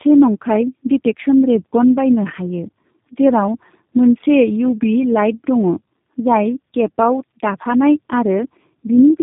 नंखाय डिटेक्शन रेबगन बायनो हायो, जेराव मोनसे युवी लाइट दङ, जाय केपआव दाफानाय आरो बिनि